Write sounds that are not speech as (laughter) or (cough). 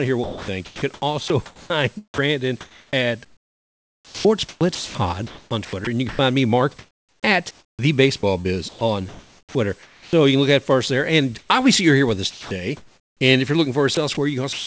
to hear what we think, you can also (laughs) find Brandon at Sports Blitz Pod on Twitter, and you can find me, Mark, at The Baseball Biz on Twitter. So you can look at for us there. And obviously, you're here with us today. And if you're looking for us elsewhere, you can also